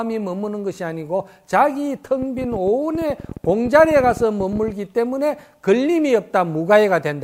머무는 것이 아니고 자기 텅 빈 오온의 공자리에 가서 머물기 때문에 걸림이 없다 무가해가 된다